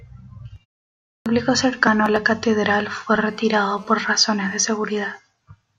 público cercano a la catedral fue retirado por razones de seguridad.